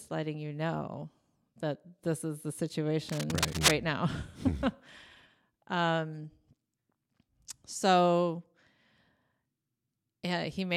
letting you know that this is the situation right, right now." Mm-hmm. um, so yeah, he made